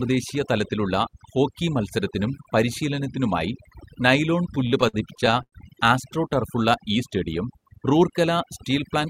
അന്തർദേശീയ തലത്തിലുള്ള ഹോക്കി മത്സരത്തിനും പരിശീലനത്തിനുമായി നൈലോൺ പുല്ലു പതിപ്പിച്ച ആസ്ട്രോ ടർഫുള്ള ഈ സ്റ്റേഡിയം റൂർക്കല സ്റ്റീൽ പ്ലാന്റ്